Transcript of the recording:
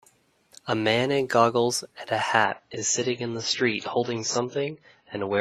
A man in goggles and a hat is sitting in the street holding something and